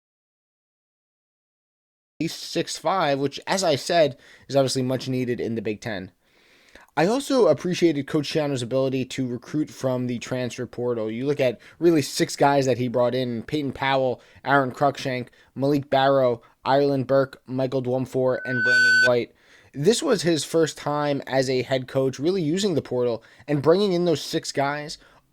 least six five, which, as I said, is obviously much needed in the Big Ten. I also appreciated Coach Schiano's ability to recruit from the transfer portal. You look at really six guys that he brought in Peyton Powell, Aaron Cruikshank, Malik Barrow, Ireland Burke, Michael Dwumfor, and Brandon White. This was his first time as a head coach really using the portal and bringing in those six guys,